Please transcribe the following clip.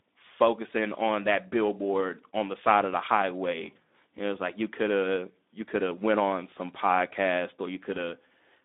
focusing on that billboard on the side of the highway. it was like you could have you could have went on some podcast or you could have